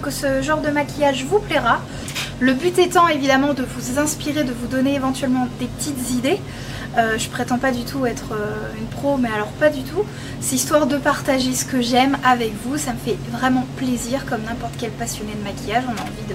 que ce genre de maquillage vous plaira. Le but étant évidemment de vous inspirer, de vous donner éventuellement des petites idées. Euh, je prétends pas du tout être euh, une pro, mais alors pas du tout. C'est histoire de partager ce que j'aime avec vous. Ça me fait vraiment plaisir, comme n'importe quel passionné de maquillage. On a envie de,